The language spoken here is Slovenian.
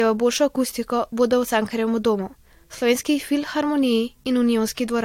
boljšo akustiko, bodo v Cankarjevem domu, Slovenski filharmoniji in Unionski